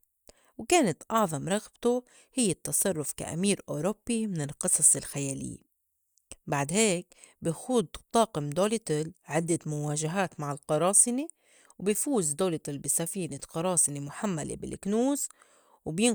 وكانت أعظم رغِبتو هيّ التصرُّف كأمير أوروبي من القصص الخياليّة. بعد هيك بي خوض طاقَم دوليتل عدّة مواجهات مع القراصِنة و بي فوز دوليتل بي سفينة قراصِنة مُحمّلة بالكُنوز و بينقذ